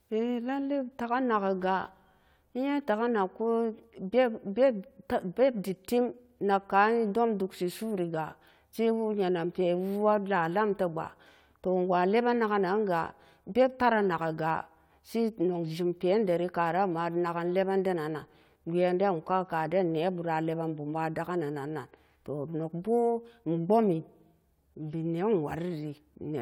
Nan lee taa ka na kee gaa e yee taaka nak koo bebobeb dem teem sai woo yenen pee woo woo a lam laa tee ba'at toh wa leben na ken nan ga beb tara na kee ga sai nok jem pee dari karan e ma leben den nakenan nan ka den nee bu maa leben kan den nee bubu ma leben bum ma da'kee nen nan nok boo e bomi e bet noog wari